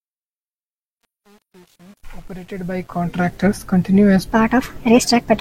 RaceWay stations, operated by contractors, continue as a part of RaceTrac